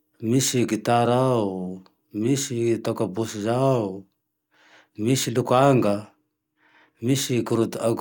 misy gitara ao, misy atao kabôsy zao, misy lokanga, misy gro-angorodao,